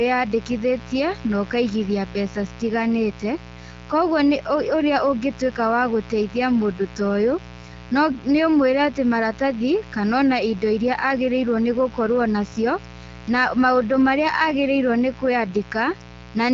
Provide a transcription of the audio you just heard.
nĩwĩyandĩkithĩtie na ũkaigithia mbeca citiganĩte, koguo ũ ũrĩa ũngĩtuĩka wa gũteithia mũndũ ta ũyũ, no nĩũmwĩre atĩ maratathi, kana ona indo iria agĩrĩirwo nĩ gũkorwo nacio, na maũndũ marĩa agĩrĩirwo nĩkwandĩka, na